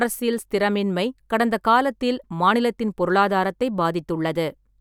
அரசியல் ஸ்திரமின்மை கடந்த காலத்தில் மாநிலத்தின் பொருளாதாரத்தை பாதித்துள்ளது.